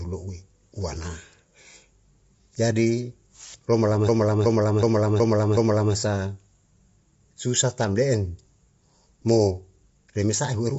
lo'ue uana jadi loma lama sa susah tam le'en mo remesa ai hu eru